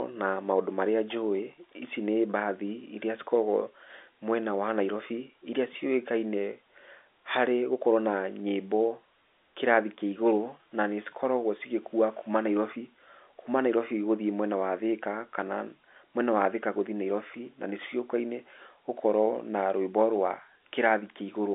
na maũndũ marĩa njũĩ, ici nĩ mbathi iria cikoragwo mwena wa Nairobi, iria ciũĩkaine harĩ gũkorwo na nyĩmbo kĩrathi kĩa igũrũ, na nĩcikoragwo cigĩkua kuuma Nairobi. Kuuma Nairobi gũthiĩ mwena wa Thĩka, kana mwena wa Thĩka gũthiĩ Nairobi na nĩciũĩkaine gũkorwo na rwĩmbo rwa kĩrathi kĩa igũrũ